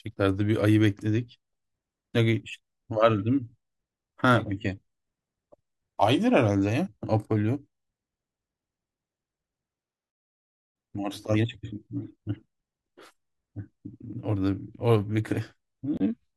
Şıklarda bir ayı bekledik. Ne var değil mi? Ha, okey. Aydır herhalde ya. Apollo. Mars'ta ayı çıkıyor. Orada o bir kı- Hı,